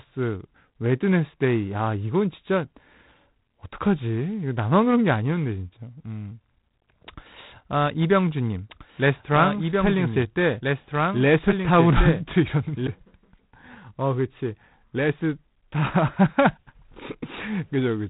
웨드네스데이. 아, 이건 진짜 어떡하지? 이거 나만 그런 게 아니었는데, 진짜. 음. 아, 이병주님. 레스토랑 스펠링 쓸 때, 레스타우런트 이러는데. 어, 그치. 레스타. 그죠, 그죠.